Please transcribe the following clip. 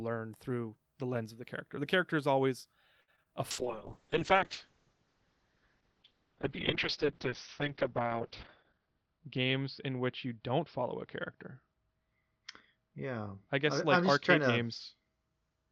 learn through the lens of the character. The character is always a foil. In fact, I'd be interested to think about games in which you don't follow a character. Yeah. I guess I, like arcade to... games.